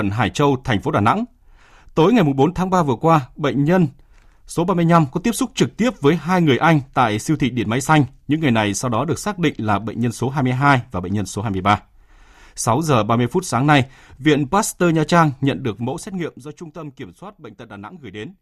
Hải Châu, thành phố Đà Nẵng. Tối ngày 4 tháng 3 vừa qua, bệnh nhân số 35 có tiếp xúc trực tiếp với hai người Anh tại siêu thị Điện Máy Xanh. Những người này sau đó được xác định là bệnh nhân số 22 và bệnh nhân số 23. 6 giờ 30 phút sáng nay, Viện Pasteur Nha Trang nhận được mẫu xét nghiệm do Trung tâm Kiểm soát Bệnh tật Đà Nẵng gửi đến.